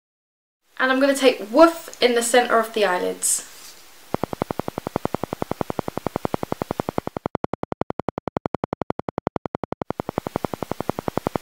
And I'm going to take woof in the centre of the eyelids.